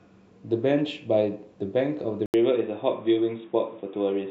the bench by the bank of the river is a hot viewing spot for tourists